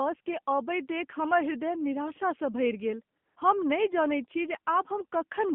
बसकेँ अबैत देखि हमर हृदय निराशासँ भरि गेल। हम नहि जनैत छी जे आब हम कखन